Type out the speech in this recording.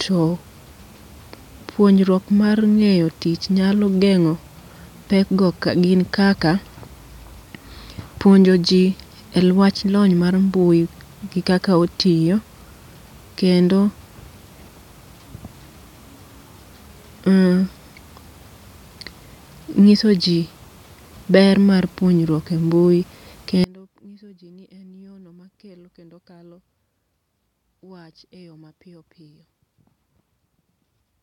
To puonjruok mar ng'eyo tich nyalo geng'o pekgo gin kaka, puonjo ji e lwach lony mar mbui gi kaka otiyo. Kendo, uh, ng'iso ji ber mar puonjruok e mbui. Kendo ng'iso ji ni en yo no makelo kendo kalo wach e yo mapiyo piyo.